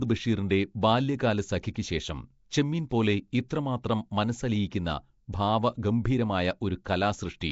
ബഷീറിന്റെ ബാല്യകാലസഖിക്കുശേഷം ചെമ്മീൻ പോലെ ഇത്രമാത്രം മനസ്സലിയിക്കുന്ന ഭാവഗംഭീരമായ ഒരു കലാസൃഷ്ടി